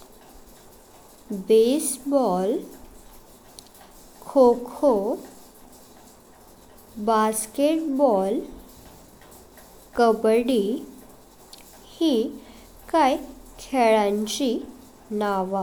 Baseball, kho kho, basketball, kabaddi हे काई खेळांची नांव।